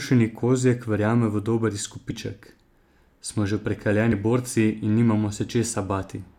Izkušeni Kozjek verjame v dober izkupiček: "Smo že prekaljeni borci in nimamo se česa bati.